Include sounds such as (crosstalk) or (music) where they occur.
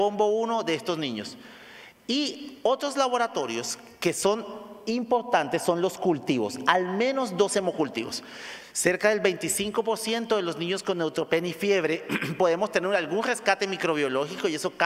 combo uno de estos niños. Y otros laboratorios que son importantes son los cultivos, al menos dos hemocultivos. Cerca del 25% de los niños con neutropenia y fiebre (clears throat) podemos tener algún rescate microbiológico y eso